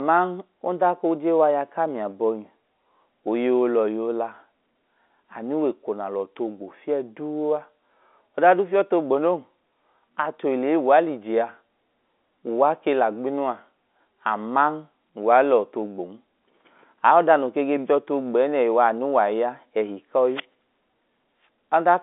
aman odan oje waya kami aboim, oyey olọhi ola anu weko n’alọtu ogbo fieduu. Ọdaduu giọtu ogbo non. Achohile e uwa, lije a uwa kel’agben a aman uwa l’ọtu ogbon. Aọda no ke ge biọtu oogbo ẹinẹhi wa anu w’ayi a ẹhi k’oyi. Ọdan